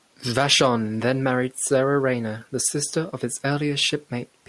Vashon then married Sarah Rainier, the sister of his earlier shipmate